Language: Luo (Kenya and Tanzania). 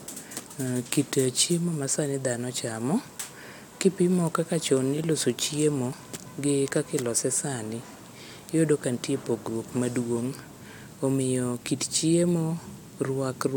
kit chiemo masani dhano chamo, kipimo kaka chon ne iloso chiemo gi kaka ilose sani, iyudo ka nitie pogruok maduong'. Omiyo kit chiemo, rwalkruok